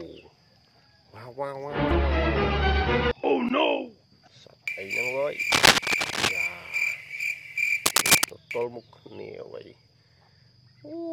Wow, wow, wow, Oh no! Sakay na ngay. Aja. Ito tolmok niya way.